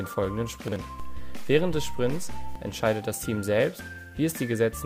den folgenden Sprint. Während des Sprints entscheidet das Team selbst, wie es die gesetzten